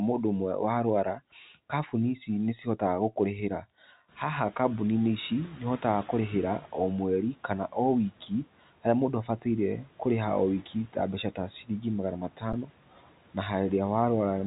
mũndũ ũmwe warwara, kabuni ici nicihotaga gũkũrĩhĩra. Haha kambuni-inĩ ici nĩũhotaga kũrĩhĩra o mweri, kana o wiki, harĩa mũndũ abataire kũrĩha o wiki ta mbeca ta ciringi magana matano na harĩa warwara